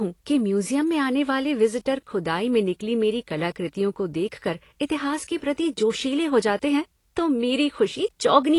हूँ कि म्यूज़ियम में आने वाले विज़िटर खुदाई में निकली मेरी कलाकृतियों को देख कर इतिहास के प्रति जोशीले हो जाते हैं तो मेरी खुशी चौगुनी